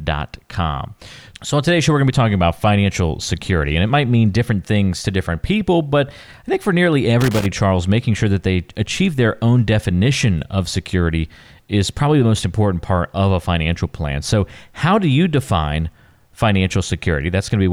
So on today's show, we're going to be talking about financial security, and it might mean different things to different people people, but I think for nearly everybody, Charles, making sure that they achieve their own definition of security is probably the most important part of a financial plan. So, how do you define financial security? That's going to be